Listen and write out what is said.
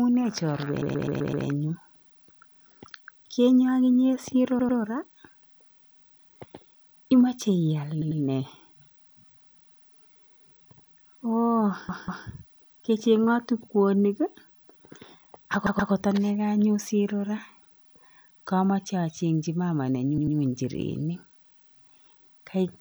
chorwenyun , kenyon oginye siro raa ? Imoche ial nee? Oo kecheng'oti kwoonik ii ? Akot ane konyon siro raa komoche ocheng'yi mama nenyun njirenik.